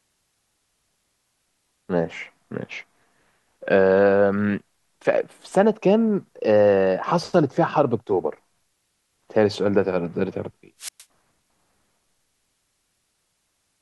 ماشي ماشي أم، ف- في سنة كام أه، حصلت فيها حرب أكتوبر؟ تهيألي السؤال ده تقدر تقدر تعرف فيه.